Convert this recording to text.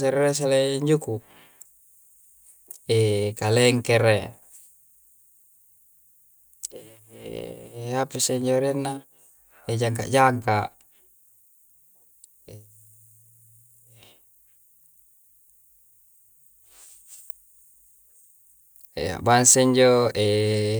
ri erea selaing juku. Ekalengkere, apasse injo arenna, ejangka'-jangka'. abbansa injo